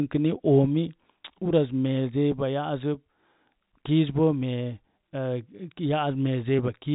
nik omi uraz me̱e̱ zeuwa ya'azəu kiiz boo me̱e̱ e uki ya'az me̱e̱ zeuwa kiizəu